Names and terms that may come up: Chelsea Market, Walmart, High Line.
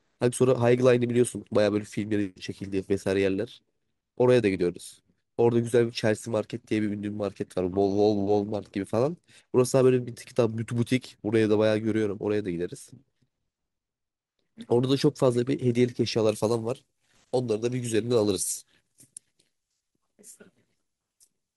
Kanka sonra High Line'i biliyorsun. Baya böyle filmlerin çekildiği vesaire yerler. Oraya da gidiyoruz. Orada güzel bir Chelsea Market diye bir ünlü bir market var. Wall, Wall, Walmart gibi falan. Burası daha böyle bir tık daha butik. Buraya da bayağı görüyorum. Oraya da gideriz. Orada da çok fazla bir hediyelik eşyalar falan var. Onları da bir güzelinden alırız.